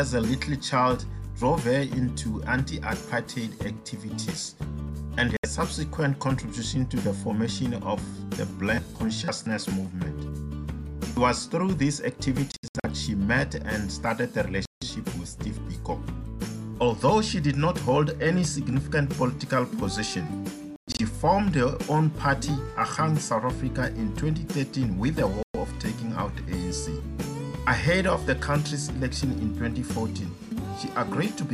as a little child drove her into anti apartheid activities, and her subsequent contribution to the formation of the Black Consciousness Movement. It was through these activities that she met and started a relationship with Steve Biko. Although she did not hold any significant political position, she formed her own party, Agang South Africa, in 2013 with the hope of taking out ANC. Ahead of the country's election in 2014, she agreed to